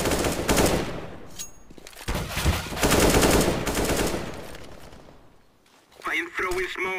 throwing